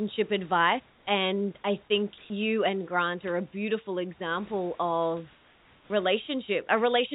advice. And I think you and Grant are a beautiful example of relationship a relationship